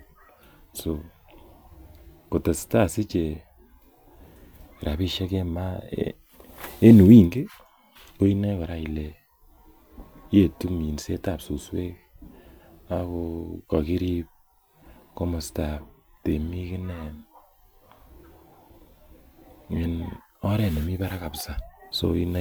so kotesetai kosiche rabisiek en uwingi inoe kora ile yetu minset ab suswek ak ko karib komosta ab temik inei en oret nemi barak kabisa inoe